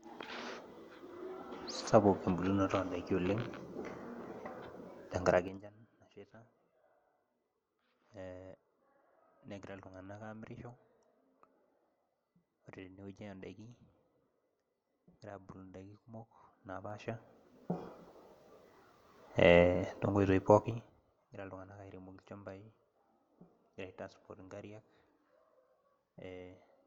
sapuk eunoto oondaikin ooleng sapuk negira sii iltunganak aamirisho tenkaraki naa enchan sapuk nanotoki nilepunye esiai endaa